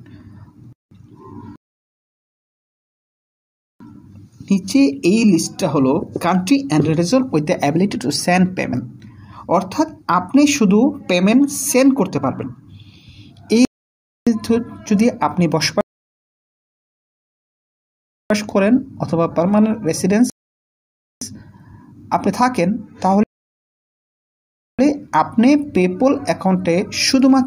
নিচে এই লিস্টটা হলো country and region with the ability to send payment অর্থাৎ আপনি শুধু পেমেন্ট সেন্ড করতে পারবেন এই যদি আপনি বসবাস করেন অথবা পারমানেন্ট রেসিডেন্স আপনি থাকেন তাহলে আপনি পেপল অ্যাকাউন্টে শুধুমাত্র